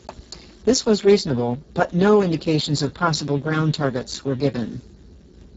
This was reasonable, but no indications of possible ground targets were given.